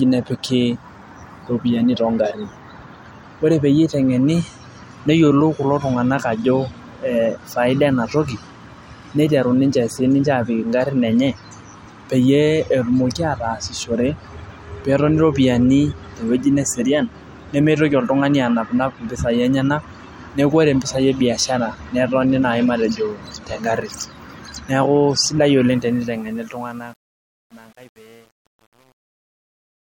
nepiki iropiyiani too garin. ore peyie itengeni neyiolou kulo tunganak ajo faida ena toki niteru sii ninche aapik ngarin enye peyie etumoki ataasishore peetoni iropiyiani te wueji neserian. nemeitoki oltungani anapinap mpisai lenyenak ,neeku ore mpisai ebiashara netoni naaji matejo te gari. neeku sidai Oleng tenitengeni iltunganak inankae pee eyiolou ninche.